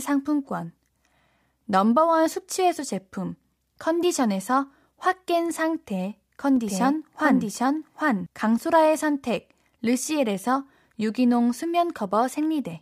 상품권, 넘버원 숙취해소 제품 컨디션에서 확깬 상태, 컨디션 환. 강수라의 선택, 르시엘에서 유기농 수면 커버 생리대.